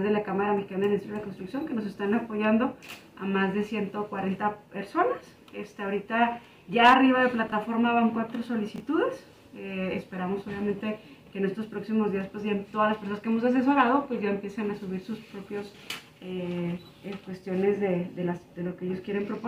de la Cámara Mexicana de la de Construcción, que nos están apoyando a más de 140 personas. Este, ahorita ya arriba de plataforma van cuatro solicitudes. Eh, esperamos obviamente que en estos próximos días pues ya todas las personas que hemos asesorado pues ya empiecen a subir sus propios eh, en cuestiones de, lo que ellos quieren